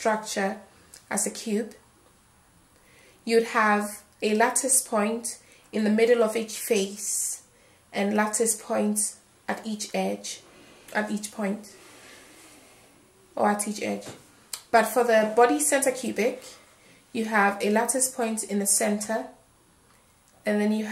structure as a cube, you'd have a lattice point in the middle of each face and lattice points at each edge, at each point, or at each edge. But for the body center cubic, you have a lattice point in the center, and then you